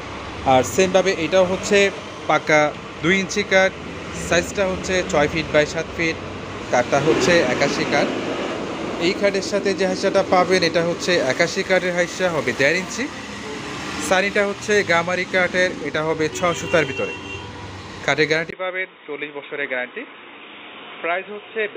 আর সেমভাবে এটাও হচ্ছে পাকা দুই ইঞ্চি কাঠ সাইজটা হচ্ছে ছয় ফিট বাই সাত ফিট কাঠটা হচ্ছে একাশি কাঠ এই কাঠের সাথে যে হাইসাটা পাবেন এটা হচ্ছে একাশি কাঠের হাইসা হবে দেড় ইঞ্চি সানিটা হচ্ছে গামারি কাঠের এটা হবে ছ সুতার ভিতরে কাঠের গ্যারান্টি পাবেন চল্লিশ বছরের গ্যারান্টি প্রাইস হচ্ছে